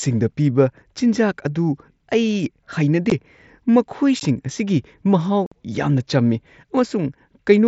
ꯄꯤꯕ ꯆꯤꯟꯖꯥꯛ ꯑꯗꯨ ꯑꯩ ꯍꯩꯅꯗꯦ꯫ ꯃꯈꯣꯏꯁꯤꯡ ꯑꯁꯤꯒꯤ ꯃꯍꯥꯎ ꯌꯥꯝꯅ ꯆꯝꯃꯤ ꯑꯃꯁꯨꯡ